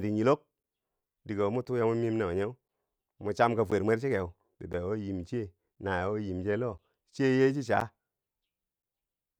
nyilok dige wo mo tuu ya mo miyem ma wo nyeu mo cham ka fwer mwer chikeu bibei wo yim chiye. nawiye wo yim che loh chiye yee chi cha?